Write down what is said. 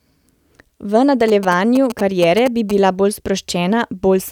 V nadaljevanju kariere bi bila bolj sproščena, bolj